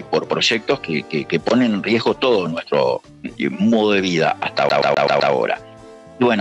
por proyectos que, que ponen en riesgo todo nuestro eh, modo de vida hasta ahora. Y bueno,